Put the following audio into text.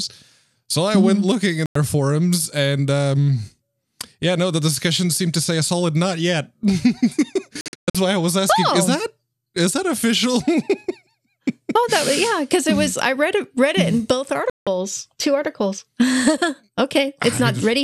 So I went mm-hmm. looking in their forums and um, yeah, no, the discussion seemed to say a solid not yet. That's why I was asking, oh. is that is that official? oh, that yeah, because it was I read it read it in both articles, two articles. okay, it's not ready